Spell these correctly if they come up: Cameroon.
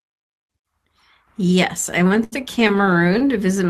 Yes, I went to Cameroon to visit